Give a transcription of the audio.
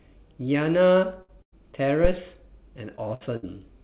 Iyanna Terence and Orson